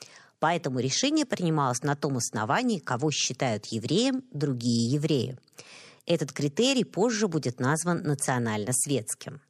Поэтому решение принималось на том основании, кого считают евреем другие евреи. Этот критерий позже будет назван национально-светским.